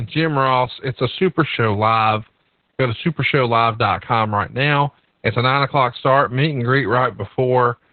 Jim Ross. It's a super show live. Go to supershowlive.com right now. It's a nine o'clock start, meet and greet right before.